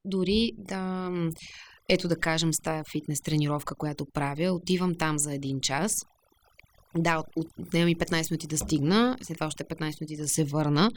дори да... Ето да кажем с тази фитнес тренировка, която правя, отивам там за един час. Да, отнема ми 15 минути да стигна, след това още 15 минути да се върна.